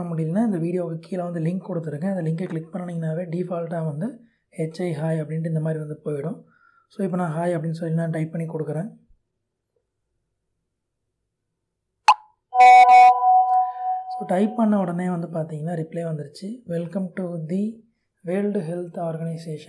முடியலனா இந்த வீடியோவுக்கு கீழே வந்து லிங்க் கொடுத்துருக்கேன் அந்த லிங்கை கிளிக் பண்ணிங்கனாவே டிஃபால்ட்டாக வந்து ஹெச்ஐ ஹாய் அப்படின்ட்டு இந்த மாதிரி வந்து போயிடும் ஸோ இப்போ நான் ஹாய் அப்படின்னு சொல்லி நான் டைப் பண்ணி கொடுக்குறேன் ஸோ டைப் பண்ண உடனே வந்து பார்த்தீங்கன்னா ரிப்ளை வந்துருச்சு welcome to the world health organisation